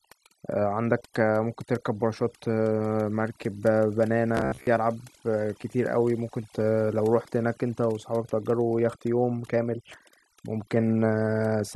آه، عندك آه، ممكن تركب باراشوت آه، مركب آه، بنانا في ألعاب آه، كتير قوي ممكن ت... لو رحت هناك انت وصحابك تأجروا يخت يوم كامل ممكن آه،